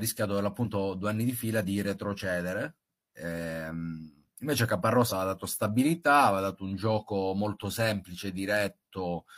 rischiato appunto due anni di fila di retrocedere. Eh, invece Caparros aveva dato stabilità, aveva dato un gioco molto semplice, diretto,